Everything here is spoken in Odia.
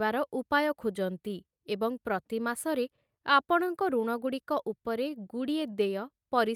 ଉପାୟ ଖୋଜନ୍ତି, ଏବଂ ପ୍ରତି ମାସରେ ଆପଣଙ୍କ ଋଣଗୁଡ଼ିକ ଉପରେ ଗୁଡ଼ିଏ ଦେୟ